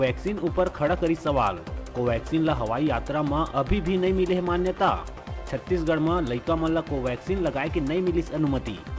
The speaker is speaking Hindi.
कोवैक्सीन ऊपर खड़ा करी सवाल कोवैक्सीन ला हवाई यात्रा में अभी भी नहीं मिले मान्यता छत्तीसगढ़ में लैका मन ला कोवैक्सीन लगाए के नहीं मिली अनुमति